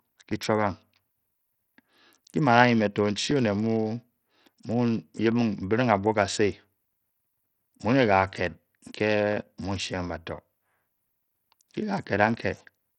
chupang kiman anyi me to tchi oked mu mbring abuo kasi mu he ka ked nke mu sheng bato. ke káked nke